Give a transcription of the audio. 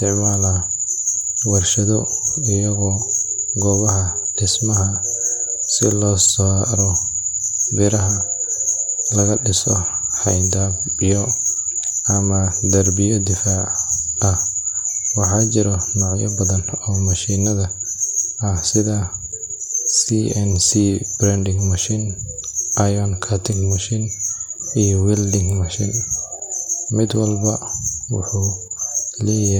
isticmaalaa warshado iyo goobaha dhismaha si loo soo saaro biraha laga dhiso xayndaabyo ama darbiyo difaac ah. Waxaa jira noocyo badan oo mashiinnadan ah sida CNC bending machine, iron cutting machine, iyo welding machine. Mid walba wuxuu leeyahay